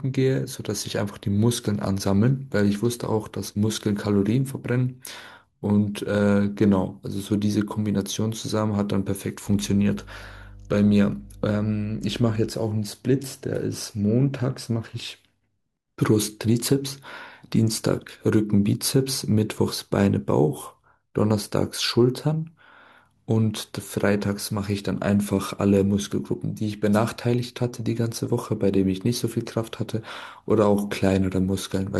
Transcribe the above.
gehe, sodass sich einfach die Muskeln ansammeln, weil ich wusste auch, dass Muskeln Kalorien verbrennen und äh, genau, also so diese Kombination zusammen hat dann perfekt funktioniert bei mir. Ähm, ich mache jetzt auch einen Split, der ist montags mache ich Brust, Trizeps, Dienstag Rücken, Bizeps, mittwochs Beine, Bauch, donnerstags Schultern. Und freitags mache ich dann einfach alle Muskelgruppen, die ich benachteiligt hatte die ganze Woche, bei denen ich nicht so viel Kraft hatte, oder auch kleinere Muskeln,